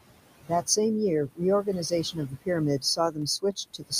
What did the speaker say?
That same year re-organisation of the pyramid saw them switched to the